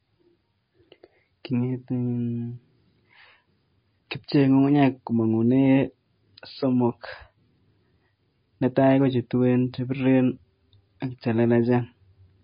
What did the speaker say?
Kipchee ngungunyek komong konyil somok, netai Ko chetuen ,chebiren ak chelelachen,